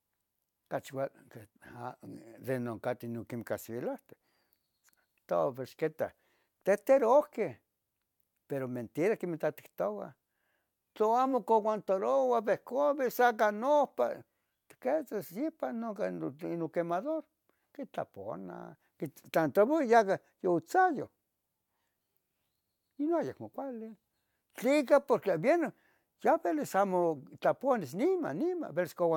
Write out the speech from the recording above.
cachi vielic ah de nun cati nun queme cazuelati, tova xiqueta teterohqueh, pero mentira quemen teh tictova, tlo amo cuantaroua vencove sa can nompa son que sepa no tlen noquemador quitapuna, tlan tavuyaga yotzayuh, inon yicmovali, tlica por vieno xa vilis amo tlapuanis niman, niman xa vilis